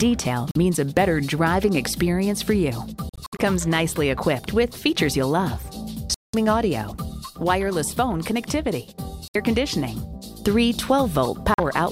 detail means a better driving experience for you. It comes nicely equipped with features you'll love. Streaming audio, wireless phone connectivity, air conditioning, three 12-volt power